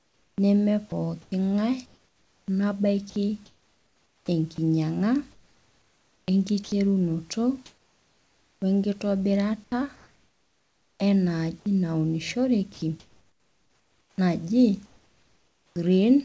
nemepooki ngae nabaki enknyanga wenkitobirata enaaji naunishoreki naji